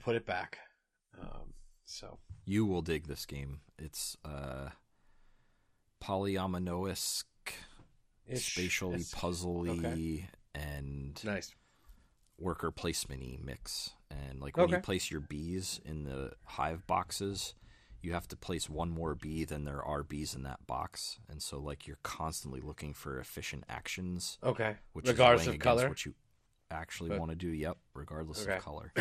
put it back. Um, so you will dig this game. It's uh, spatially puzzly, okay. and nice worker placementy mix. And like when okay. you place your bees in the hive boxes, you have to place one more bee than there are bees in that box, and so like you're constantly looking for efficient actions. Okay, which regardless of color, what you actually want to do. Yep, regardless okay. of color.